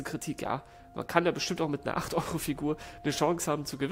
Kritik, ja, man kann da bestimmt auch mit einer 8-Euro-Figur eine Chance haben zu gewinnen,